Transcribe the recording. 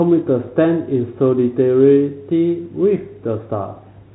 commuter stand in solidarity with the staff